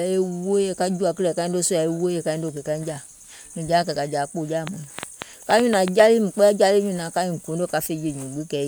e wooyè kȧ jùȧ kìlɛ̀ɛ kaiŋ noo sìȧ e wooyè kaiŋ noo gè kaiŋ jȧȧ, mìŋ jȧaìŋ kɛ̀ kȧ jȧȧ kpòò jaȧ hmɔ̀ɔ̀iŋ, ka nyùnȧŋ ja lii, mìŋ kpɛɛyɛ̀ nyùnȧ,ŋ kaiŋ goonò ka fè je nyùùŋ gbiŋ ɓèmè